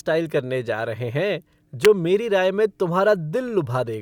style करने जा रहे हैं जो मेरी राय में तुम्हारा दिल लुभा